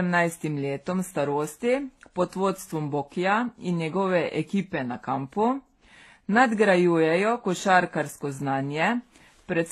sedemnajstim letom starosti pod vodstvom Bokija in njegove ekipe na kampu nadgrajujejo košarkarsko znanje,